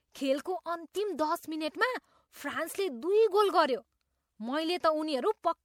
खेलको अन्तिम दस मिनेटमा फ्रान्सले दुई गोल गऱ्यो। मैले त उनीहरू